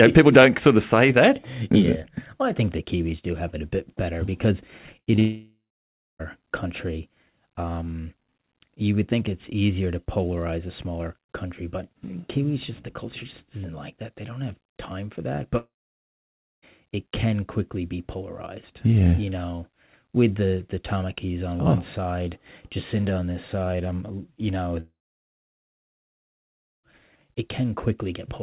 know, people don't sort of say that. Yeah. Well, I think the Kiwis do have it a bit better because it smaller country. Um, you would think it's easier to polarize a smaller country, but Kiwis just the culture just isn't like that. They don't have time for that. But it can quickly be polarized. Yeah. You know, with the the Tamakis on oh. one side, Jacinda on this side, um, you know, it can quickly get